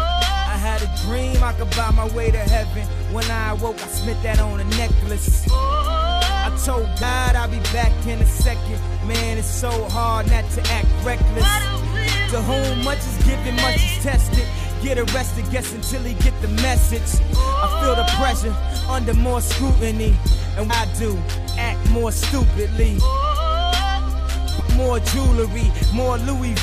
I had a dream I could buy my way to heaven. When I awoke, I smit that on a necklace. Oh. I told God I'll be back in a second. Man, it's so hard not to act reckless. To whom much is given, much is tested. Get arrested, guess until he get the message. I feel the oh. pressure under more scrutiny. And I do, more stupidly. more jewelry, more Louis